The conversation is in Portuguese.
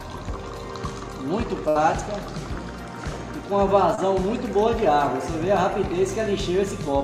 muito prática com uma vazão muito boa de água. Você vê a rapidez que ela encheu esse copo,